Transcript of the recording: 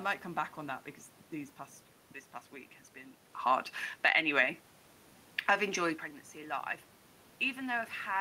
might come back on that because these past this past week has been hard. But anyway, I've enjoyed pregnancy a lot. I've even though I've had